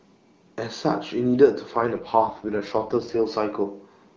as such IT needed to find A path with A shorter sales cycle